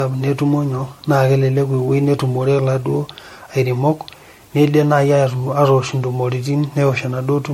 netumo na kelelek ewoi natumo laduo aremok nakelelek nai ewosh naduo